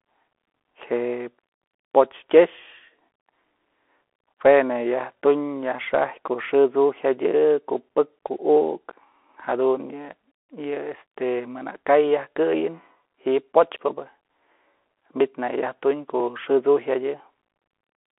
Je'e poch tyëx jue nak yajtunyë yaj xa'ajyë ko'o xë t'su'u jyadyë ko'o pëk ko'o ukë jadun yë y este më nak kay yaj këyën ji'i pochpëbë mi'it nak yaj tuñ ko'o xë t'su jyadyë.